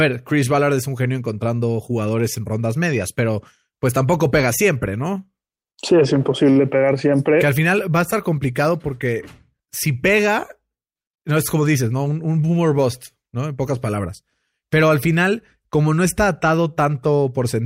ver, Chris Ballard es un genio encontrando jugadores en rondas medias, pero pues tampoco pega siempre, ¿no? Sí, es imposible pegar siempre. Que al final va a estar complicado porque si pega, no es como dices, ¿no? Un, boomer bust, ¿no? En pocas palabras. Pero al final, como no está atado tanto porcentaje